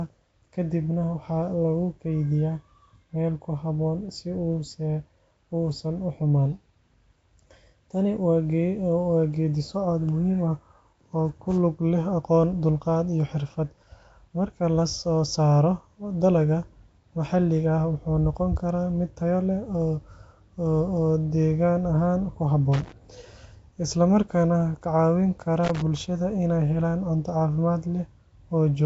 ka dibna waxaa lagu kaydiyaa meel ku habboon si uusan u xumaan. Tani waa geeddi-socod muhiim ah oo ku lug leh aqoon, dulqaad, iyo xirfad. Marka la soo saaro, dalagga maxalliga ah wuxuu noqon karaa mid tayo leh oo deegaan ahaan ku habboon, isla markaana ka caawin kara bulshada inay helaan cunto caafimaad leh oo